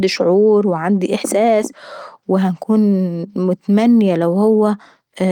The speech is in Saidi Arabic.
شعور وعندي إحساس وهنكون متممنية لو هو